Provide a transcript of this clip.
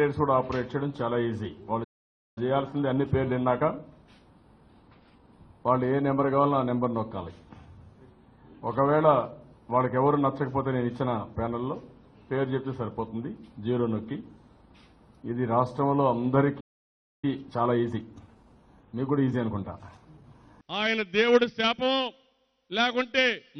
కూడా ఆపరేట్ చేయడం చాలా ఈజీ వాళ్ళు చేయాల్సింది అన్ని పేర్లు విన్నాక వాళ్ళు ఏ నెంబర్ కావాలో ఆ నెంబర్ నొక్కాలి ఒకవేళ వాళ్ళకి ఎవరు నచ్చకపోతే నేను ఇచ్చిన ప్యానల్లో పేరు చెప్తే సరిపోతుంది జీరో నొక్కి ఇది రాష్ట్రంలో అందరికీ చాలా ఈజీ మీకు కూడా ఈజీ అనుకుంటా ఆయన దేవుడు శాపం లేకుంటే